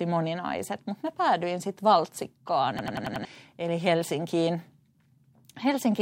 moninaiset. Mutta mä päädyin sitten Valtsikkaan, eli Helsinkiin, Helsinkiin